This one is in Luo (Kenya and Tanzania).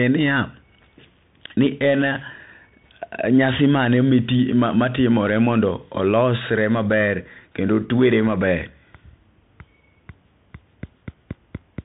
niya en nyasi mane mati matimore mondo olosre maber kendo otwere maber.